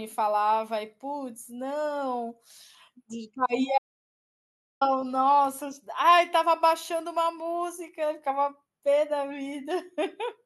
e falava e putz, não, de caía nossa, ai tava baixando uma música, ficava pé da vida.